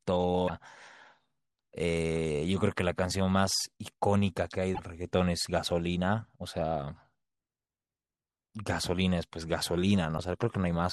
trayectoria. eh, yo creo que la canción más icónica que hay reggaetón es Gasolina. O sea, gasolina es pues gasolina, ¿no? O sea, creo que no hay más